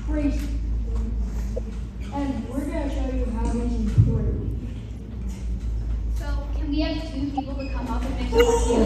crazy. And we're going to show you how it's important. So, can we have two people to come up and make a